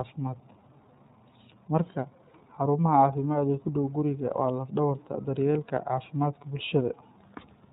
caafimaad. Markaa, xarumaha caafimaad ee u dhow guriga waa laf-dhabarta daryeelka caafimaadka bulshada.